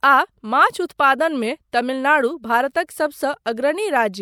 आ माछ उत्पादन मे तमिलनाडु भारतक सबसँ अग्रणी राज्य